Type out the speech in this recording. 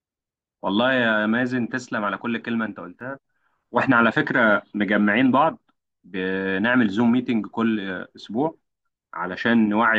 والله يا مازن تسلم على كل كلمة انت قلتها واحنا على فكرة مجمعين بعض بنعمل زوم ميتنج كل اسبوع علشان نوعي